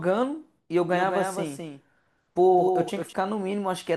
jogando e eu ganhava assim, por, eu tinha que ficar no mínimo, acho que era